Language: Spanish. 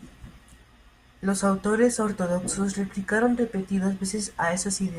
Los autores ortodoxos replicaron repetidas veces a esas